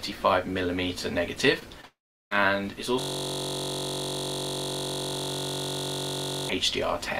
35mm negative and is also HDR10.